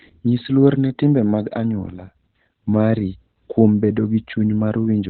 Nyis luor ne timbe mag anyuola mari kuom bedo gi chuny mar winjo